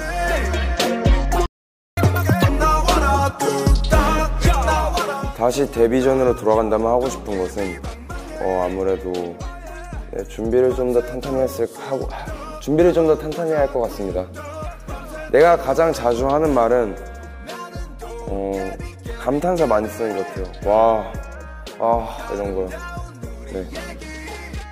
다시 데뷔 전으로 돌아간다면 하고 싶은 것은 어, 아무래도 네, 준비를 좀 더 탄탄히 했을 하고 준비를 좀 더 탄탄히 할 것 같습니다. 내가 가장 자주 하는 말은 어, 감탄사 많이 쓰는 것 같아요. 와, 아 이런 거요. 네.